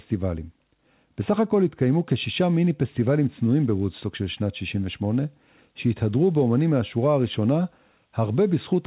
הפסטיבלים. בסך הכל התקיימו כשישה מיני פסטיבלים צנועים בוודסטוק של שנת 68, שהתהדרו באומנים מהשורה הראשונה, הרבה בזכות